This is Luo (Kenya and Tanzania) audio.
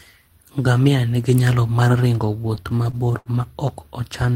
Ngamia nigi nyalo mar ringo wuoth mabor maok ochando